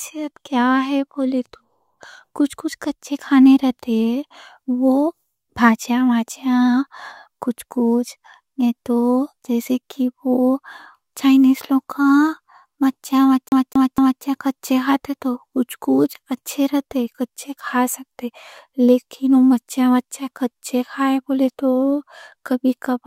خاصیت کیا ہے بولے تو کچھ کچے کھانے رہتے، جیسے کہ مچھیاں مچھیاں، چائنیز لوگاں کچے کھاتے، تو کچھ کچھ اچھے رہتے کچے کھا سکتے، لیکن مچھیاں مچھیاں کچے کھائے بولے تو کبھی کبار